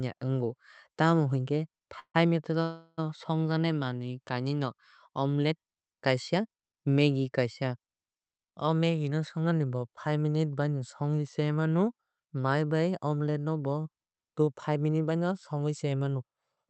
ya. Tamo hingkhe five minute o songjaknai manwui kainwui no omelet kaisa maggie kaisa. O maggie no songnani bo five minute bai no songwui chai mano. Mai bai omelet no bo five minute o songwui chai mano.